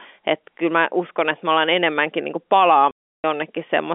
Että kyllä mä uskon, että me ollaan enemmänkin niin kuin palaamassa jonnekin semmoiselle